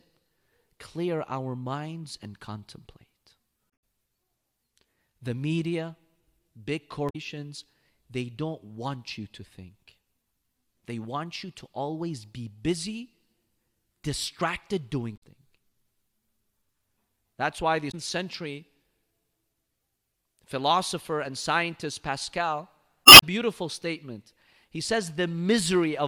clear our minds, and contemplate. The media, big corporations, they don't want you to think. They want you to always be busy, distracted doing something. That's why the century philosopher and scientist Pascal, beautiful statement. He says the misery of